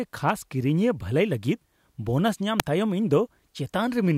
ᱠᱷᱟᱥ ᱠᱤᱨᱤᱧᱤᱭᱟᱹ ᱵᱷᱟᱹᱞᱟᱹᱭ ᱞᱟᱹᱜᱤᱫ ᱵᱳᱱᱟᱥ ᱧᱟᱢ ᱛᱟᱭᱚᱢ ᱤᱧᱫᱚ ᱪᱮᱛᱟᱱ ᱨᱮ